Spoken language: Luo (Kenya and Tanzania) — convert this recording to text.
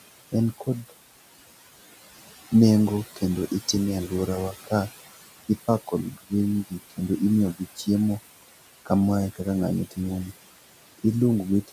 en kod nengo kendo itime e alworawa ka ipako winygi kendo imiyogi chiemo, kamae kaka ng'ani timoni. Ilwongogi